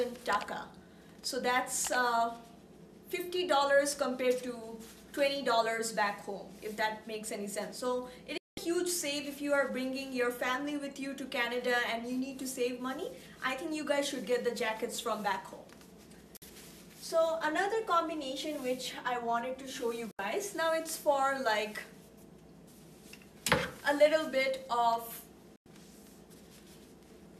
taka. So that's uh, $50 compared to $20 back home, if that makes any sense. So it huge save if you are bringing your family with you to Canada and you need to save money. I think you guys should get the jackets from back home. So another combination which I wanted to show you guys, now it's for like a little bit of